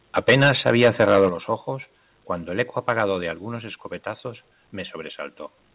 apenas había cerrado los ojos cuando el eco apagado de algunos escopetazos me sobresaltó: